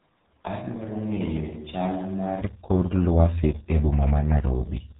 Adwaro ng;eyo chal mar kor lwasi eboma ma narobi